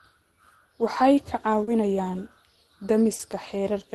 Waxay kaa caawinayaan dhimista heerarka